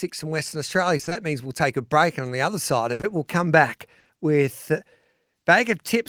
six in Western Australia. So that means we'll take a break. And on the other side of it, we'll come back with a bag of tips